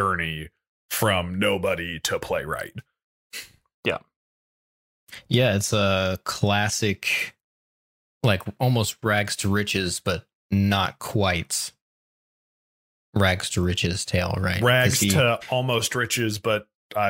journey from nobody to playwright. Yeah, yeah, it's a classic, like almost rags to riches, but not quite rags to riches tale, right? Rags he, to almost riches, but I